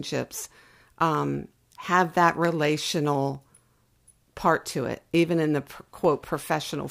relationships um, have that relational part to it, even in the quote professional